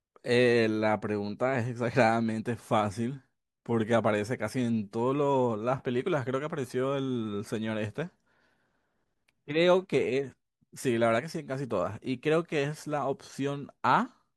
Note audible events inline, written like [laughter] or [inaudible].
eh, la pregunta es [laughs] exageradamente fácil porque aparece casi en todas las películas. Creo que apareció el señor este. Creo que es... Sí, la verdad que sí, en casi todas. Y creo que es la opción A,